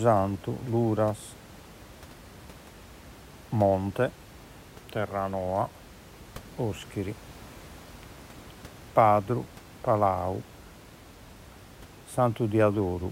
Locusantu Luras Monte Terranoa Oschiri Padru Palau Santu Diadoru